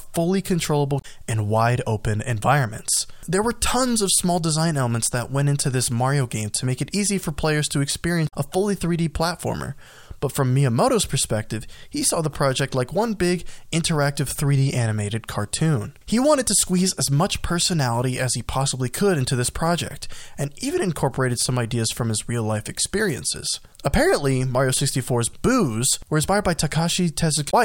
fully controllable and wide open environments. There were tons of small design elements that went into this Mario game to make it easy for players to experience a fully 3D platformer. But from Miyamoto's perspective, he saw the project like one big, interactive 3D animated cartoon. He wanted to squeeze as much personality as he possibly could into this project, and even incorporated some ideas from his real life experiences. Apparently, Mario 64's boos were inspired by Takashi Tezuka's